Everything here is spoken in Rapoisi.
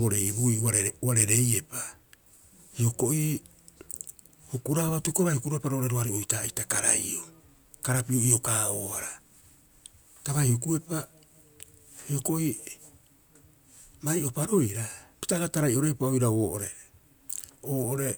bo reibuui uare rei uare reiepa. Hioko'i hukuraapa hioko'i bai hukuroepa roo'ore roari oitaa'ita karaiiu, karapiu iokaa'oohara. Ta bai hukuepa hioko'i bai'upa roira pita aga tarai'oreupa oirau oo'ore oo'ore,